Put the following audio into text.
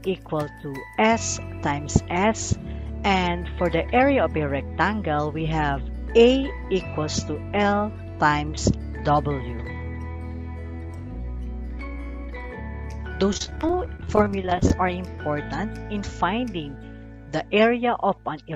equal to S times S and for the area of a rectangle, we have A equals to L times W. Those two formulas are important in finding the area of an